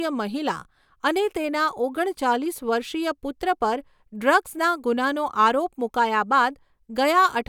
મહિલા અને તેના ઓગણચાલીસ વર્ષીય પુત્ર પર ડ્રગ્સના ગુનાનો આરોપ મુકાયા બાદ ગયા